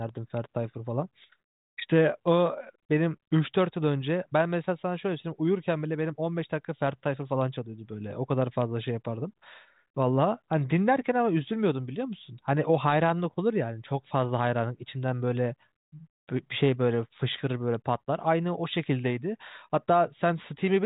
dinlerdim. Ferdi Tayfur falan. İşte o benim üç dört yıl önce ben mesela sana şöyle söyleyeyim uyurken bile benim 15 dakika Ferdi Tayfur falan çalıyordu böyle. O kadar fazla şey yapardım. Valla hani dinlerken ama üzülmüyordum biliyor musun? Hani o hayranlık olur ya hani çok fazla hayranlık içinden böyle bi- bir şey böyle fışkırır böyle patlar. Aynı o şekildeydi. Hatta sen Steam'i